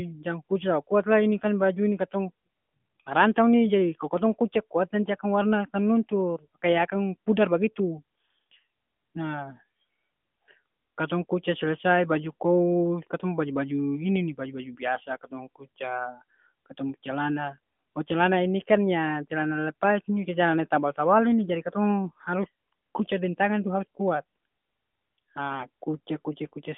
jang kuca talalu kuat lai ini kan baju ni katong marantau ni, jadi kalo katong kuca kuat nanti akang warna kan luntur, kaya akang pudar bagitu. Nah, katong kuca selesai, baju kous, katong baju-baju ini ni baju-baju biasa katong kuca, katong pung celana, kalo celana ini kan ya celan lepais ni, cacalana tabal-tabal ini jadi katong harus kuca deng tangan tu harus kuat. Ha kuca kuca kuca